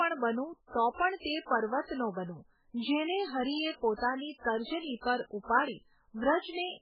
પણ બનું તો પણ તે પર્વતનો બનું જેને હરિએ પોતાની તર્જની પર ઉપાડી વ્રજને